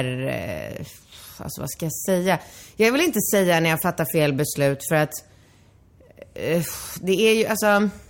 eh, alltså vad ska jag säga? Jag vill inte säga när jag fattar fel beslut för att eh, det är ju, alltså